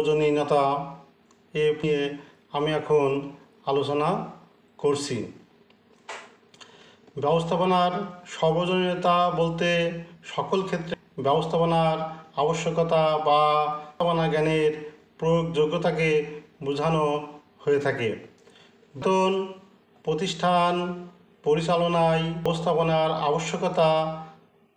সর্বজনীনতা এ নিয়ে আমি এখন আলোচনা করছি ব্যবস্থাপনার সর্বজনীয়তা বলতে সকল ক্ষেত্রে ব্যবস্থাপনার আবশ্যকতা বা ব্যবস্থাপনা জ্ঞানের প্রয়োগযোগ্যতাকে বোঝানো হয়ে থাকে বিরাতন প্রতিষ্ঠান পরিচালনায় ব্যবস্থাপনার আবশ্যকতা